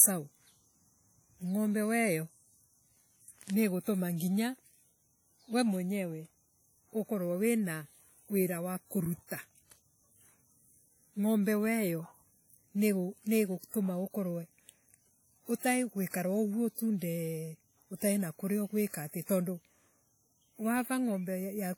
tucau ngombe weeyo niigutuma nginya we mwenyewe ukurwe wina wira wa. Kuvuta. Ngombe wa iiyo niigutuma. Ukurwe utaiguikarwa woogwo tu ndeee utainakuria uguikati tondu wara ngombe yaku